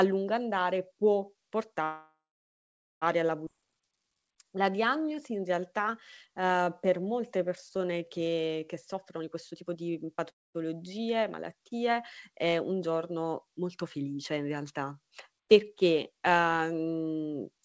lungo andare può portare alla La diagnosi in realtà eh, per molte persone che, che, soffrono di questo tipo di mhmm, patologie, malattie, è un giorno molto felice in realtà, perché ehm,